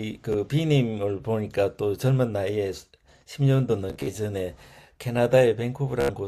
그 비님을 보니까 또 젊은 나이에 10년도 넘게 전에 캐나다의 밴쿠버라는